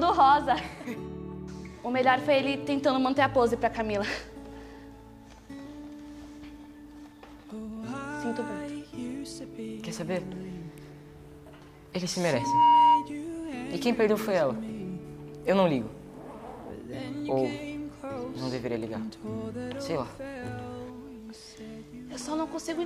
rosa. O melhor foi ele tentando manter a pose pra Camila. Sinto muito. Quer saber? Eles se merecem. E quem perdeu foi ela. Eu não ligo. Ou não deveria ligar. Sei lá. Eu só não consigo